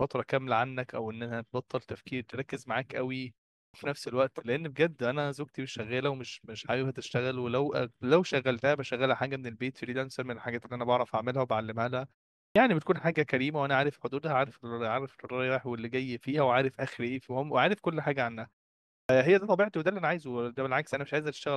كامله عنك او انها تبطل تفكير تركز معاك قوي وفي نفس الوقت لان بجد انا زوجتي مش شغاله ومش مش حاببها تشتغل ولو لو شغلتها بشغلها حاجه من البيت فريلانسر من الحاجات اللي انا بعرف اعملها وبعلمها لها يعني بتكون حاجه كريمه وانا عارف حدودها عارف عارف الرايح واللي جاي فيها وعارف اخر ايه فيهم وعارف كل حاجه عنها فهي ده طبيعتي وده اللي انا عايزه ده بالعكس انا مش عايزها تشتغل